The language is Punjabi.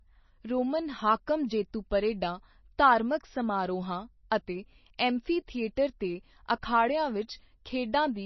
ਰੋਮਨ ਹਾਕਮ ਜੇਤੂ ਪਰੇਡਾਂ ਧਾਰਮਿਕ ਸਮਾਰੋਹਾਂ ਅਤੇ ਐਂਫੀਥਿਏਟਰਾਂ ਤੇ ਅਖਾੜਿਆਂ ਵਿਚ ਖੇਡਾਂ